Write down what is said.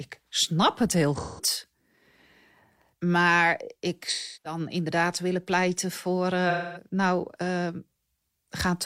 ik snap het heel goed. Maar ik dan inderdaad willen pleiten voor. nou, ga